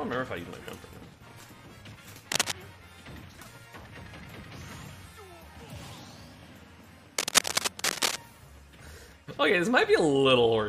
remember if I used my jump or Okay, this might be a little